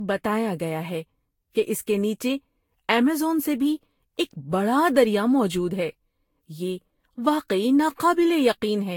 بتایا گیا ہے کہ اس کے نیچے ایمیزون سے بھی ایک بڑا دریا موجود ہے۔ یہ واقعی ناقابل یقین ہے!